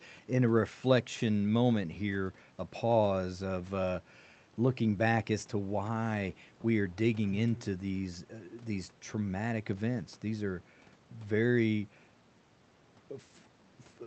in a reflection moment here, a pause of. Uh, looking back as to why we are digging into these uh, these traumatic events. These are very f- f-